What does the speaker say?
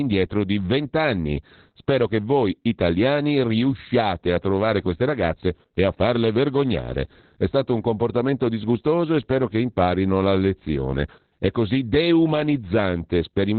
indietro di vent'anni. Spero che voi italiani riusciate a trovare queste ragazze e a farle vergognare. È stato un comportamento disgustoso e spero che imparino la lezione. È così deumanizzante